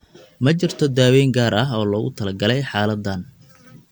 Ma jirto daaweyn gaar ah oo loogu talagalay xaaladdan.